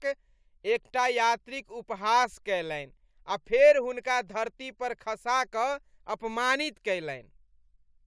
एकटा यात्रीक उपहास कयलनि आ फेर हुनका धरती पर खसा कऽ अपमानित कयलनि।